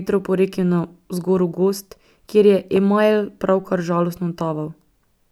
metrov po reki navzgor v gozd, kjer je Emajl pravkar žalostno taval.